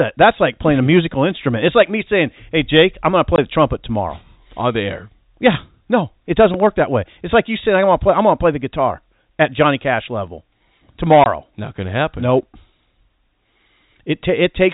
a. That's like playing a musical instrument. It's like me saying, "Hey, Jake, I'm going to play the trumpet tomorrow." Are there? Yeah, no, it doesn't work that way. It's like you said, I'm gonna play. I'm gonna play the guitar at Johnny Cash level tomorrow. Not gonna happen. Nope. It it takes